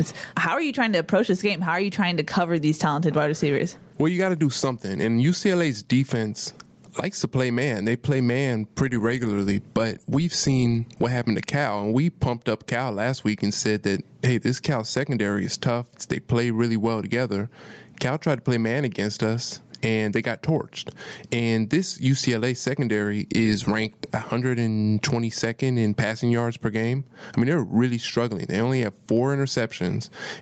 how are you trying to approach this game? How are you trying to cover these talented wide receivers? Well, you got to do something. And UCLA's defense likes to play man. They play man pretty regularly, but we've seen what happened to Cal, and we pumped up Cal last week and said that hey, this Cal secondary is tough. They play really well together. Cal tried to play man against us, and they got torched. And this UCLA secondary is ranked 122nd in passing yards per game. I mean, they're really struggling. They only have four interceptions.